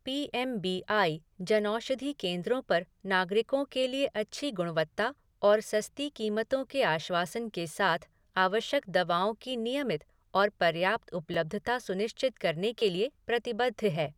P M B I Janaushadhi केंद्रों पर नागरिकों के लिए अच्छी गुणवत्ता और सस्ती कीमतों के आश्वासन के साथ आवश्यक दवाओं की नियमित और पर्याप्त उपलब्धता सुनिश्चित करने के लिए प्रतिबद्ध है।